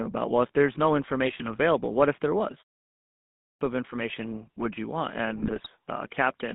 about well, if there's no information available, what if there was? of information would you want? And this uh, captain,